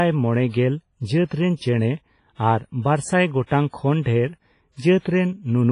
ᱢᱚᱲᱮᱜᱮᱞ ᱡᱟᱹᱛᱨᱮᱱ ᱪᱮᱬᱮ ᱟᱨ ᱵᱟᱨᱥᱟᱭ ᱜᱚᱴᱟᱝ ᱠᱷᱚᱱ ᱰᱷᱮᱨ ᱡᱟᱹᱛᱨᱮᱱ